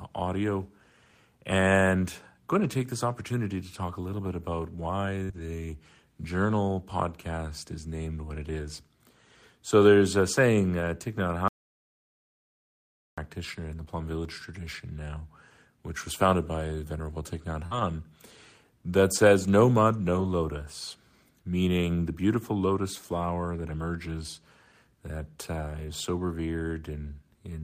audio, and I'm going to take this opportunity to talk a little bit about why the journal podcast is named what it is. So there's a saying uh, Thich Nhat Hanh practitioner in the Plum Village tradition now, which was founded by Venerable Thich Nhat Hanh that says, No mud, no lotus, meaning the beautiful lotus flower that emerges, that uh, is so revered in, in